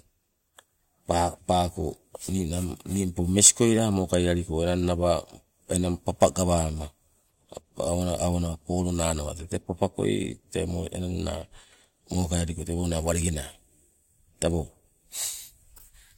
paaako, paako ninang ningpo meskoi la mokai aliko enang naba enang papa gawama, awo awo nawa polo naa nawa tete papa koi tee enangna mokai aliko tewona walenge naa. Tabo.